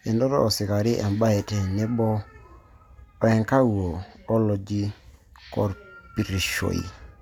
Enoto osikari embae tenebo o enkawuo oloji korpurrishoi